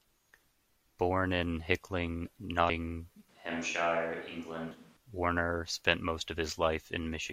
Born in Hickling, Nottinghamshire, England, Warner spent most of his life in